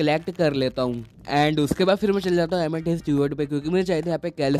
collect कर लेता हूँ एंड उसके बाद फिर मैं चल जाता हूँ एमेटेस्ट पे क्योंकि मुझे चाहिए यहाँ पे कैलसाइट